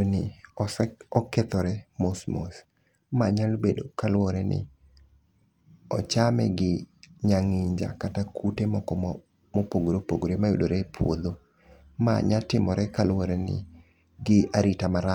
ni ose okethore mos mos. Ma nyalo bedo kaluwore ni ochamne gi nyang'inja kata kute moko mopogore opogore mayudore e puodho. Ma nya timore kaluwore ni gi arita marach